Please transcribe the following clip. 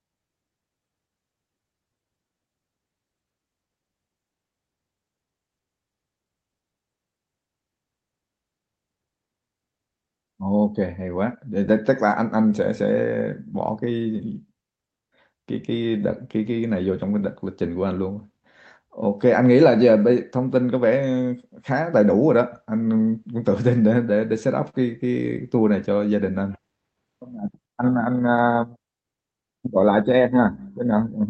Ok hay quá Vậy chắc chắc là anh anh sẽ sẽ bỏ cái cái cái đợt, cái cái này vô trong cái đợt lịch trình của anh luôn ok anh nghĩ là giờ bây- thông tin có vẻ khá đầy đủ rồi đó anh cũng tự tin để để để set up cái cái tour này cho gia đình anh anh anh ờ, gọi lại cho em ha cái nào